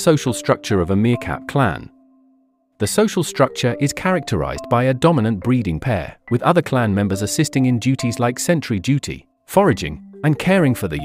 social structure of a meerkat clan? The social structure is characterized by a dominant breeding pair, with other clan members assisting in duties like sentry duty, foraging, and caring for the